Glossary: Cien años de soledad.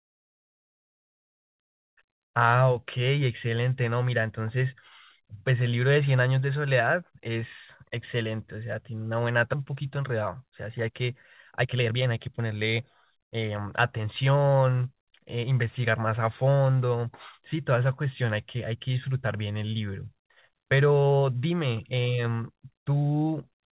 Ah, ok, excelente. No, mira, entonces, pues el libro de Cien años de soledad es excelente, o sea, tiene una buena un poquito enredado, o sea, sí hay que, hay que leer bien, hay que ponerle eh, atención, eh, investigar más a fondo, sí, toda esa cuestión, hay que, hay que disfrutar bien el libro. Pero dime, em, tú